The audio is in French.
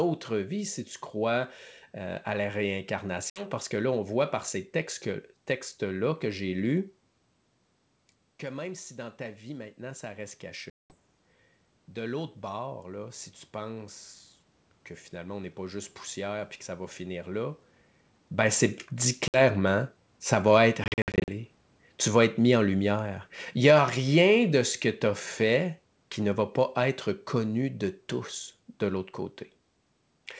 autres vies si tu crois à la réincarnation, parce que là, on voit par ces textes-là que, textes que j'ai lus que même si dans ta vie maintenant ça reste caché, de l'autre bord, là, si tu penses que finalement on n'est pas juste poussière puis que ça va finir là, ben c'est dit clairement, ça va être révélé. Tu vas être mis en lumière. Il n'y a rien de ce que tu as fait qui ne va pas être connu de tous de l'autre côté.